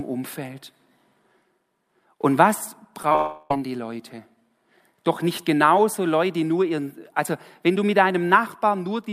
Umfeld. Und was brauchen denn die Leute? Doch nicht genauso Leute, die nur ihren, also wenn du mit deinem Nachbarn nur